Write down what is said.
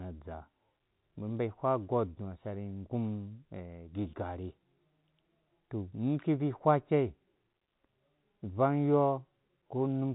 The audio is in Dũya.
adraa umum inba ijwa agoudau isari ingum igigare tɔ umum ki bvui ihwa ikɛi ivang yɔɔ ko umum